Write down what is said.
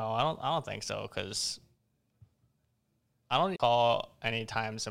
I don't. I don't think so because I don't recall any times in